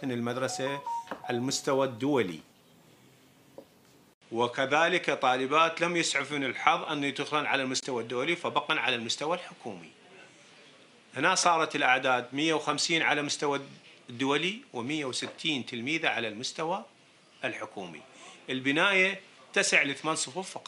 المدرسه على المستوى الدولي وكذلك طالبات لم يسعفن الحظ ان يدخلن على المستوى الدولي فبقن على المستوى الحكومي. هنا صارت الاعداد 150 على مستوى الدولي و160 تلميذه على المستوى الحكومي. البنايه تسع لثمان صفوف فقط.